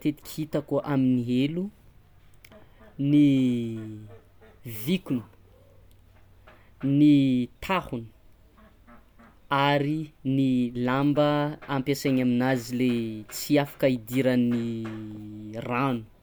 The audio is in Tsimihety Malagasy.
matetiky hitako amin'ny helo: ny vikony, ny tahony ary ny lamba ampiasaigny aminazy le tsy afaka idiran'ny rano.